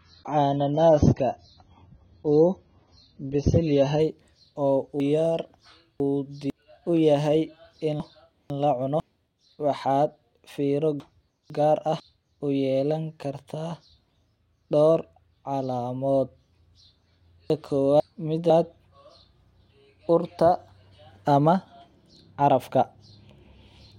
cananaaska uu bisil yahay oo uu diyaar uyahay in la cuno waxaad fiiro gaar ah uyeelan kartaa door cakamadood, mida kowaad urta ama carafka,